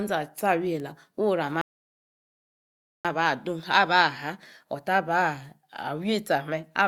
manzi atii awu yeilah wa wu orame aba adung waba har wa wu yitsi ameh